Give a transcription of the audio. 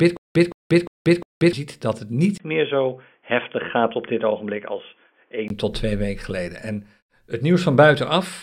de ziet dat het niet meer zo heftig gaat op dit ogenblik als één tot twee weken geleden. En het nieuws van buitenaf,